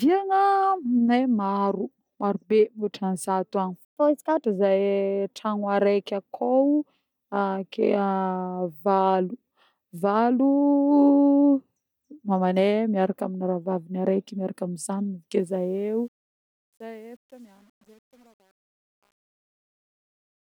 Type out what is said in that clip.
amine maro maro be mihoatran'ny zato agny fô izy koà zehe tragno areky akô ake valo valo: mamaneh miaraka amin'ny rahavaviny areky miaraka amin'ny zanagny avy ake zaheo zahe efatra miana efatra mirahavavy,